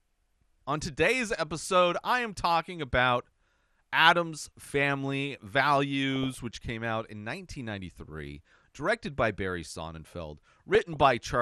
On today's episode, I am talking about Addams Family Values, which came out in 1993, directed by Barry Sonnenfeld, written by